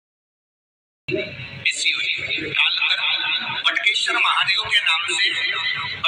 PC हुई डालकर बटकेश्वर महादेव के नाम से